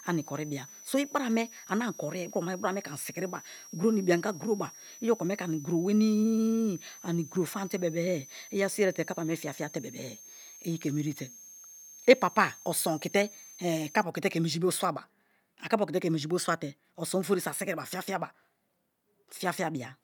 ane ani korie so i kuroma ibrame ke ani sikiri ba guro na ibinaga gurowa i okoma ke ani̱ guro famate bebe-e iyeriso iyerite kapa me fia-fia te bebe i ke mu irite ipapa oson okite kapa okite ke minji bo swaba, a kapa okite ke minji bo swate oson ofori so a sikiri ba fia-fia, fiafia bia